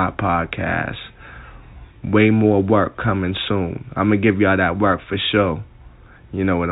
my podcast way more work coming soon. I'm gonna give y'all that work for sure. You know what